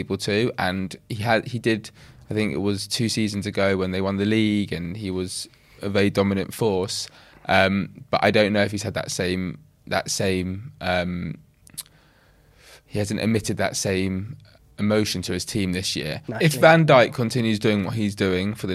to, and he had he did. I think it was two seasons ago when they won the league, and he was a very dominant force. Um, but I don't know if he's had that same that same um, he hasn't emitted that same emotion to his team this year. Naturally. If Van Dijk continues doing what he's doing for the